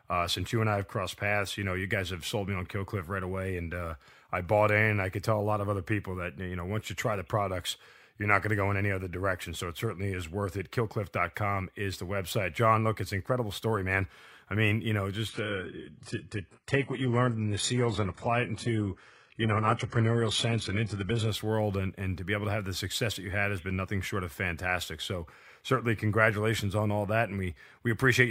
Uh, since you and I have crossed paths, you know, you guys have sold me on Kill Cliff right away, and uh, I bought in. I could tell a lot of other people that you know once you try the products, you're not going to go in any other direction. So it certainly is worth it. Killcliff.com is the website. John, look, it's an incredible story, man. I mean, you know, just uh, to, to take what you learned in the SEALs and apply it into you know, an entrepreneurial sense and into the business world and, and to be able to have the success that you had has been nothing short of fantastic. So certainly congratulations on all that. And we, we appreciate